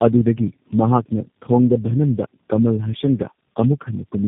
ꯑꯗꯨꯗꯒꯤ ꯃꯍꯥꯛꯅ ꯊꯣꯡꯒ ꯚꯅꯝꯗ ꯀꯃꯜ ꯍꯁꯟꯒ ꯑꯃꯨꯛ ꯍꯟꯅ